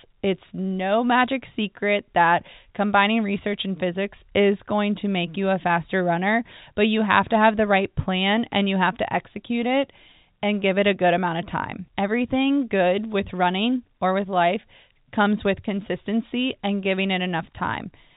It's no magic secret that combining research and physics is going to make you a faster runner, but you have to have the right plan and you have to execute it and give it a good amount of time. Everything good with running or with life comes with consistency and giving it enough time.